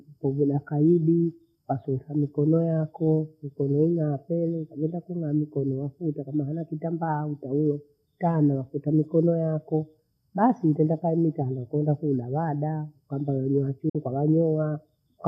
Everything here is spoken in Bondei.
uge nakaidi wathuutha mikono yako. Ukeri wena hathoni ukaginda kunywa mikoni yasunta kama hana kitambaa au taulo tano yafuta mikono yako. Basi ukaenda kalumi tahandakenda sodawada kwamba huvuje msuli kwavajoa